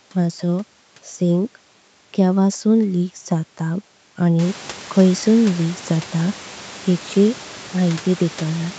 माझो सिंक केवा सून लीक जात। आनी खायसून जात हेची माहिती दिले।